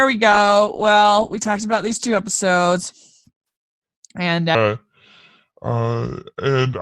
we go. Well, we talked about these two episodes, and uh, uh, and